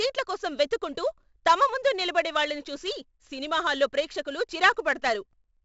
సీట్ల కోసం వెతుక్కుంటూ, తమ ముందు నిలబడే వాళ్ళని చూసి సినిమా హాల్లో ప్రేక్షకులు చిరాకు పడతారు.